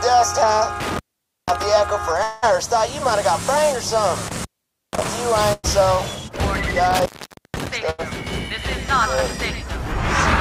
the Echo for hours. Thought you might have got brain or something. you ain't so. Warning. This is not a